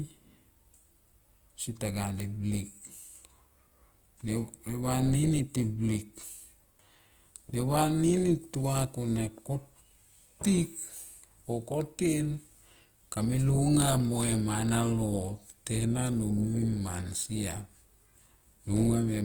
setaa ne bik neva nini to blik ne va nini tu va kona kotiko koten kame lunga me mana lo tenan o mima sram lunga mo e